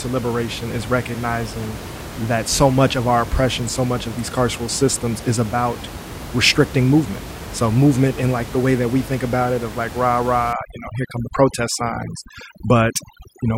to liberation is recognizing that so much of our oppression, so much of these carceral systems is about restricting movement. So movement in like the way that we think about it of like rah rah, you know, here come the protest signs, but you know,